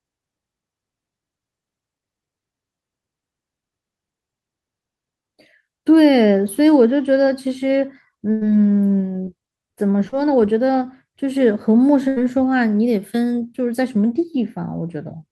对，所以我就觉得其实，嗯，怎么说呢？我觉得就是和陌生人说话，你得分就是在什么地方，我觉得。